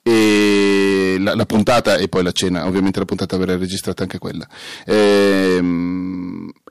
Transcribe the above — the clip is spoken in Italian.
e la, la, puntata e poi la cena, ovviamente la puntata verrà registrata anche quella. Ehm,